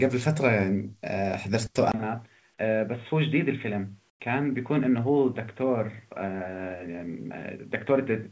قبل فترة آه، حضرته أنا آه، بس هو جديد الفيلم كان بيكون إنه هو دكتور آه، يعني، آه، دكتور ت- تجميل